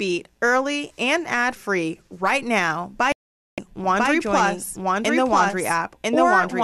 Beat early and ad free right now by Wondery Plus in the Wondery app or